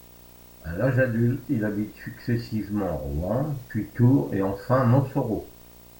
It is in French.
À l'âge adulte, il habite successivement Rouen, puis Tours et enfin Montsoreau.